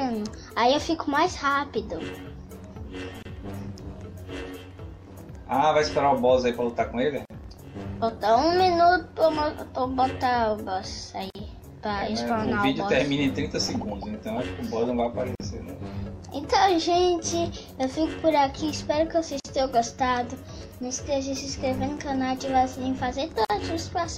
aí eu fico mais rápido. Ah, vai esperar o boss aí pra lutar com ele? Botar um minuto pra, pra botar o boss aí pra tá, é, né? o, o vídeo boss. termina em 30 segundos, então acho que o boss não vai aparecer, né? Então, gente, eu fico por aqui. Espero que vocês tenham gostado. Não esqueça de se inscrever no canal, ativar o sininho, fazer todas as